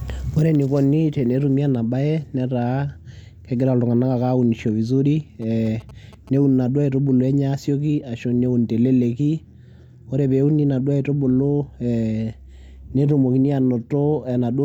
Ore enikoni tenetumi ena baye netaa kegira iltung'anak ake aunisho vizuri ee neun inaduo aitubulu enye aasioki ashu neun te leleki. Ore peuni inaduo aitubulu ee netumokini aanoto enaduo